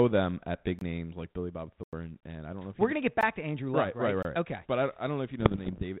them at big names like Billy Bob Thornton, and I don't know if we're going to get back to Andrew Luck, right, right, right, right, Okay. But I, I don't know if you know the name David.